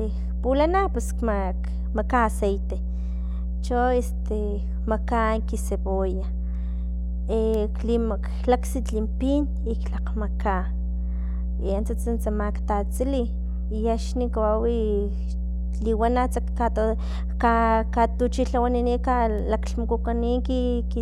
pulana pus mak- makaa aceite, cho makaa ki cebolla klima klaksit pin i klakgmakaa i antsatsan tsama ktatsili, i axni kawau iliwanatsa kata- ka- katuchilhawani kalaklhmukukani ki- ki